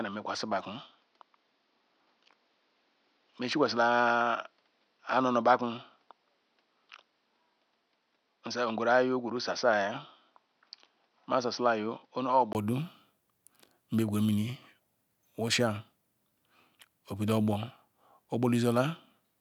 mekwasi beh ku meshikwasilam anor ni behka ngweru ayoh ngweru useh mah sasila ayoh mbia gweru miri wusia obido ogbor ogbor lizola